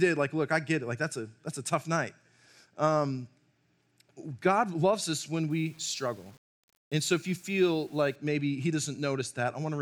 did, like, look, I get it. Like, that's a, that's a tough night. Um, God loves us when we struggle. And so if you feel like maybe he doesn't notice that, I want to